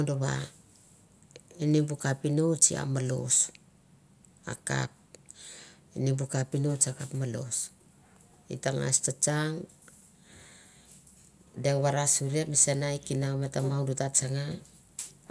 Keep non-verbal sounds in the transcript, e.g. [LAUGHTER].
vadonva ini bu kapinots a malos [UNINTELLIGIBLE] ini bu kapinots a malos [UNINTELLIGIBLE] deng varasoria misan e kinau ma e tamadi ta tsanga.